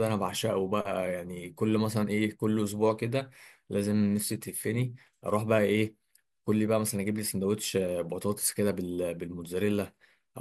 ده انا بعشقه بقى يعني كل مثلا ايه كل اسبوع كده لازم نفسي تهفني اروح بقى ايه كل بقى مثلا اجيب لي سندوتش آه، بطاطس كده بال- بالموتزاريلا